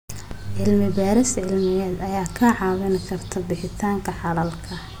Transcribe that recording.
Cilmi-baaris cilmiyeed ayaa kaa caawin karta bixinta xalalka.